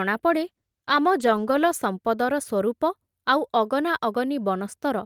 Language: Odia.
ଜଣାପଡ଼େ, ଆମ ଜଙ୍ଗଲ ସମ୍ପଦର ସ୍ୱରୂପ, ଆଉ ଅଗନାଅଗନି ବନସ୍ତର